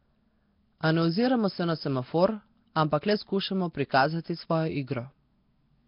A ne oziramo se na semafor, ampak le skušamo prikazati svojo igro.